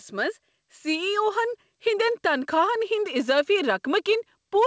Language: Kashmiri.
منٛز سی ای او ہن ہندِین تنخواہن ہندِ اضٲفی رقمہٕ كِنہِ پوٗر